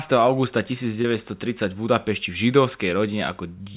augusta 1930 v Budapešti v židovskej rodine ako